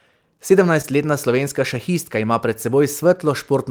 Sedemnajstletna slovenska šahistka ima pred seboj svetlo športno